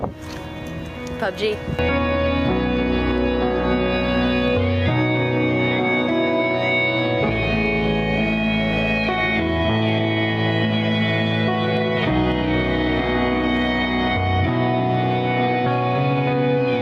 PUBG.